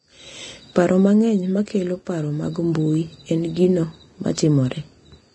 Paro mang'eny ma kelo paro mag mbui en gino matimore